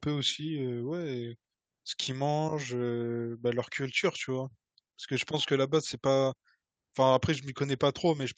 peu aussi, euh, ouais, ce qu'ils mangent, euh, bah, leur culture, tu vois. Parce que je pense que là-bas, c'est pas... Enfin, après, je m'y connais pas trop, mais je